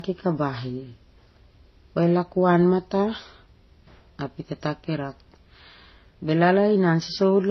ki kabah i wai lak u an ma tah ap i tata ki rak belal ainan sah sai wot